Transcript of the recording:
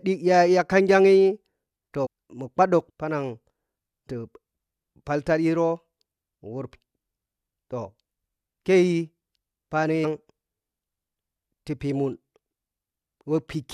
ya-ya khanggag toh mu phaɗo tɛ palta ɗirɔ wɔrpiini toh kai phani ti pimun wɛpikɛ.